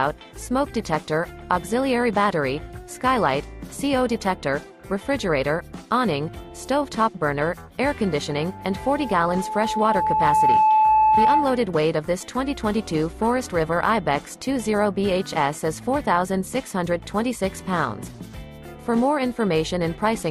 smoke detector, auxiliary battery, skylight, CO detector, refrigerator, awning, stovetop burner, air conditioning, and 40 gallons fresh water capacity. The unloaded weight of this 2022 Forest River Ibex 20BHS is 4,626 pounds. For more information and pricing